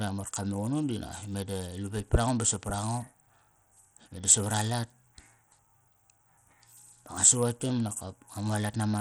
naqot i ama morka me qunung dinak meda lupetk parango ba saparango. meda savaralat ba nga savotk tam nokop. Nga mualat nama,